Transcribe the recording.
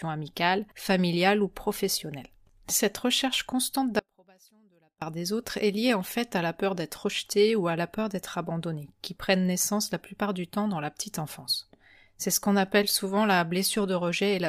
amicales, familiales ou professionnelles. Cette recherche constante part des autres est liée en fait à la peur d'être rejeté ou à la peur d'être abandonné, qui prennent naissance la plupart du temps dans la petite enfance. C'est ce qu'on appelle souvent la blessure de rejet et la